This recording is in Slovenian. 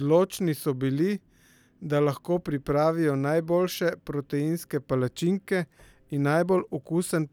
Odločni so bili, da lahko pripravijo najboljše proteinske palačinke in najbolj okusen